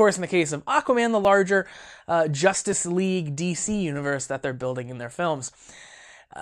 course, in the case of Aquaman, the larger uh, Justice League DC universe that they're building in their films.